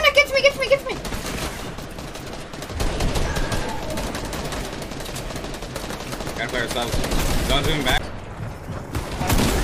stop. Don't zoom back.